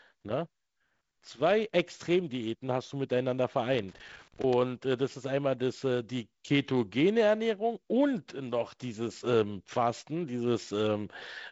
Ne? Zwei Extremdiäten hast du miteinander vereint. Und äh, das ist einmal das, äh, die ketogene Ernährung und noch dieses ähm, Fasten, dieses ähm,